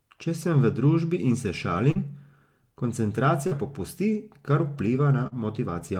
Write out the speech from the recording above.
Če sem v družbi in se šalim, koncentracija popusti, kar vpliva na motivacijo.